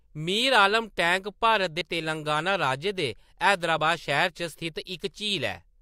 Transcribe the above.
मीर Alam tank Bharat दे तेलंगाना राज्य दे हैदराबाद शैह्‌र च स्थित इक झील ऐ।